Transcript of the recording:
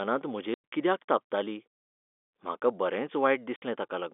दुकानांत म्हजेर कित्याक तापताली? म्हाका बरेंच वायट दिसलें ताका लागून.